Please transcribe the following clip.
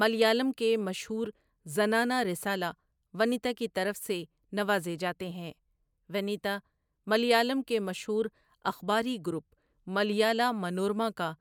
ملیالم کے مشہور زنانہ رسالہ ونِتا کی طرف سے نوازے جاتے ہیں وَنِتا ملیالم کے مشہور اخباری گروپ ملیالا منورما کا